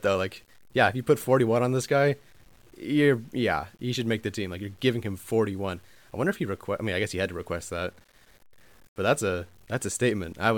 though. Like, yeah, if you put 41 on this guy, you're yeah, he should make the team. Like you're giving him 41. I wonder if he request. I mean, I guess he had to request that. But that's a that's a statement. I